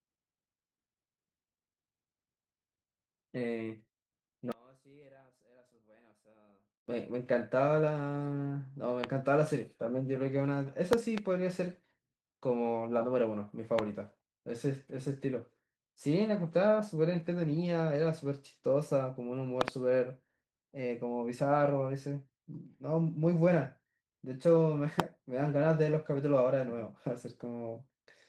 Eh, no, sí, era, era súper buena, o sea, me, me encantaba la... No, me encantaba la serie. También yo creo que una... Esa sí podría ser como la número uno, mi favorita. Ese, ese estilo. Sí, la encontraba súper entretenida, era súper chistosa, como un humor súper eh, como bizarro a veces. No, muy buena. De hecho, me, me dan ganas de ver los capítulos ahora de nuevo. Hacer como.